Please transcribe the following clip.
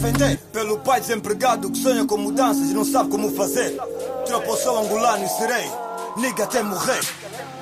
vender. Pelo pai desempregado que sonha com mudanças e não sabe como fazer. Tropa sou angolano e serei, nigga até morrer.